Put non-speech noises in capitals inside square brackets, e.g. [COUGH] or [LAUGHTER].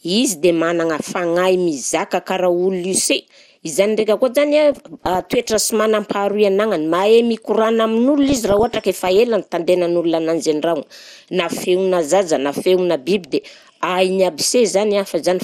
izy dia managna fagnahy mizaka karaha olona io se, izany ndraika koa zany a [HESITATION] toetra sy manam-paharoy anagnany, mahay mikorana amin'olona izy raha ohatra ka efa ela nitandenan'olona ananjy an-dragno, na feonà zaza, na feonà biby dia hainy aby se zany a fa zany